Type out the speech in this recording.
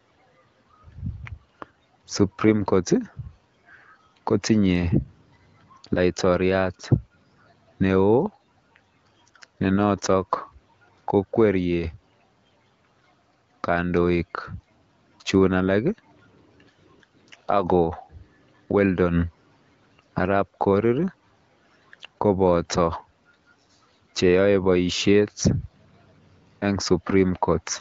supreme court kotinye laiktoriat neoneon nenotok kandoik Chun alak ako Weldon Arab Korir koboto cheyae baishet en supreme court